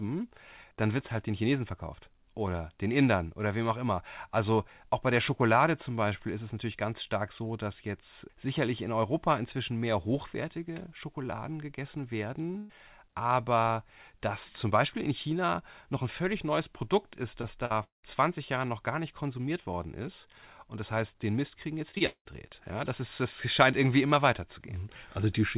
haben, dann wird es halt den Chinesen verkauft oder den Indern oder wem auch immer. Also auch bei der Schokolade zum Beispiel ist es natürlich ganz stark so, dass jetzt sicherlich in Europa inzwischen mehr hochwertige Schokoladen gegessen werden, aber dass zum Beispiel in China noch ein völlig neues Produkt ist, das da 20 Jahren noch gar nicht konsumiert worden ist. Und das heißt, den Mist kriegen jetzt die angedreht. Ja, das ist, das scheint irgendwie immer weiter zu gehen. Also die